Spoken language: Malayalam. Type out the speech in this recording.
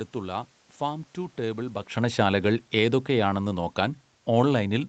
അടുത്തുള്ള ഫാം ടു ടേബിൾ ഭക്ഷണശാലകൾ ഏതൊക്കെയാണെന്ന് നോക്കാൻ ഓൺലൈനിൽ